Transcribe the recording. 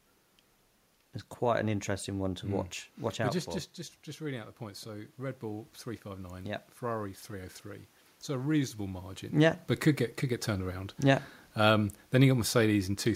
is quite an interesting one to hmm. watch. Mm. Watch out just, for. Just, just, just reading out the points. So Red Bull three five nine. Ferrari three oh three. So a reasonable margin. Yeah. But could get could get turned around. Yeah. Um, then he got Mercedes in two